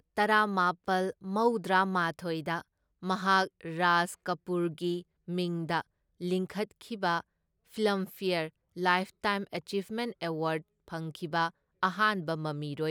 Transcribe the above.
ꯇꯔꯥꯃꯥꯄꯜ ꯃꯧꯗ꯭ꯔꯥꯃꯥꯊꯣꯢꯗ ꯃꯍꯥꯛ ꯔꯥꯖ ꯀꯄꯨꯔꯒꯤ ꯃꯤꯡꯗ ꯂꯤꯡꯈꯠꯈꯤꯕ ꯐꯤꯜꯝꯐ꯭ꯌꯔ ꯂꯥꯏꯐꯇꯥꯏꯝ ꯑꯦꯆꯤꯕꯃꯦꯟꯠ ꯑꯦꯋꯥꯔꯗ ꯐꯪꯈꯤꯕ ꯑꯍꯥꯟꯕ ꯃꯃꯤꯔꯣꯏ